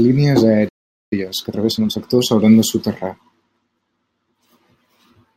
línies aèries que travessen el sector s'hauran de soterrar.